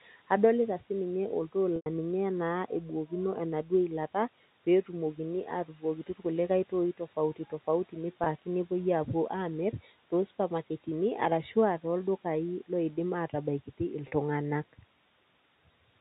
adolita sininye oltoo laa ninye naa ebukokino enaduo ilata peetumokini aatubukokiti irkulikai tooi tofauti tofauti nipaacki nepuoi aapuo aamir too supermarketini arashu aa tooldukai loidim atabaikiti iltung'anak.